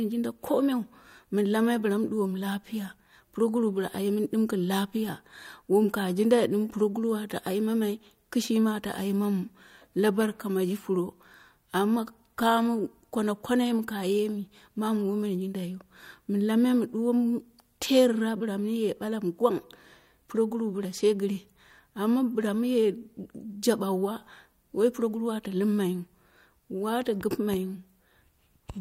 min jinda kome. min lammai bla mi duwomu lapiya. Puroguru bla ayemin dan gin lapiya. Wom ka jinda dum puroguru ate aimamai kishi mi ate aimamu la baka maji puro. Amma kamo kwanakwana mi ka yemi mamu womin jindaiwu. Min lammai mu duwo nu terra blamiye ɓala mi gwang puroguru bla she gire. Amma bla mi ye yabawwa woi puroguru at limmayu wa to gipi mayu.